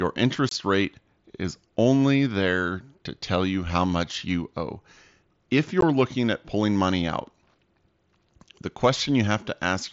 your interest rate is only there to tell you how much you owe. If you're looking at pulling money out, the question you have to ask